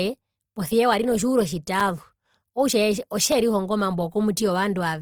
posia eye wari notjiuru otjitaazu okutja eye otjerihongo mambo wokomuti yovandu